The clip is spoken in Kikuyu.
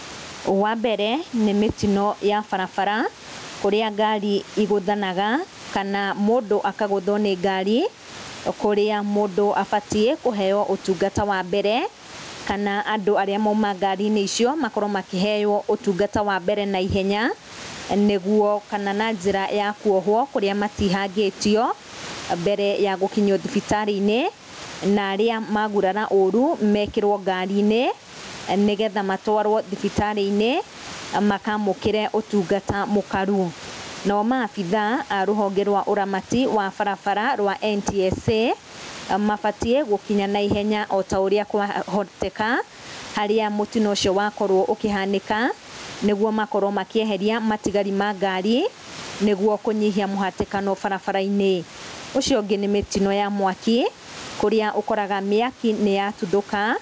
Wa mbere, nĩ mũtino ya barabara, kũrĩa ngari igũthanaga, kana mũndũ akagũthwo nĩ ngari, kũrĩa mũndũ abatiĩ kũheyo ũtungata wa mbere, kana andũ arĩa maima ngari-inĩ icio makorwo makĩheyo ũtungata wambere naihenya, nĩguo kana na njĩra ya kwohwo kũrĩa matihangĩtio, mbere ya gũkinyio thibiktarĩ-inĩ, narĩa magurara ũru, mekĩrwo ngari-inĩ, nĩ getha matwarwo thibitarĩ -inĩ, makamũkĩre ũtungata mũkaru, nao maabitha a ruhonge rwa ũramati rwa barabara wa NTSA, mabatiĩ gũkinya naihenya o taũrĩa kwahoteka, harĩa mũtino ũcio wakorwo ũkĩhanĩka, nĩguo makorwo makĩeheria matigari mangari, nĩguo kũnyihia mũhatĩkano barabara-inĩ, ũcio -ũngĩ nĩ mĩtino ya mwaki, kũrĩa ũkoraga mĩaki nĩ yatuthoka,